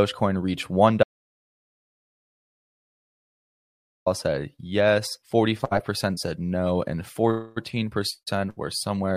Dogecoin reach $1 all said yes, 45% said no, and 14% were somewhere